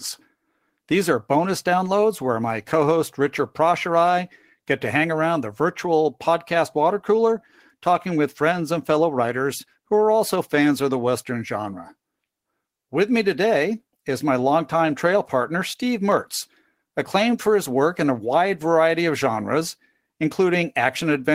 These are bonus downloads where my co host Richard Prosch and I get to hang around the virtual podcast water cooler, talking with friends and fellow writers who are also fans of the Western genre. With me today is my longtime trail partner, Steve Mertz, acclaimed for his work in a wide variety of genres, including action